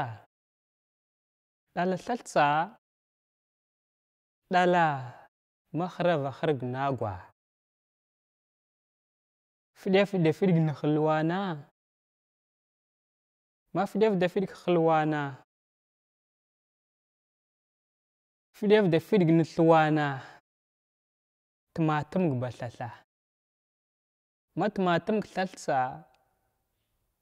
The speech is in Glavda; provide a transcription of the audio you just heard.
ɗalla thathtsa ɗala ma hravatir na agwa fdar dafəg həlwana’a ma fdəv dafəg həhwana’a fdav dafəg lehwana’a tuma dumg ba thatha’a ma tuma timg ba thatha’a ma tuma timg thath tsa